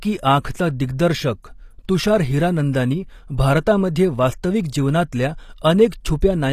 की आँखचा दिग्दर्शक तुषार हिरानंदानी भारतामध्ये वास्तविक जीवनातल्या अनेक छुप्या